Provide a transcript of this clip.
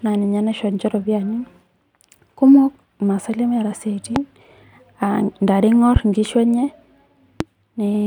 naa ninye naisho ninche iropiyani, kumok ilmaasae kumok leemeeta isiatin aa intare iiong'or inkishu enye,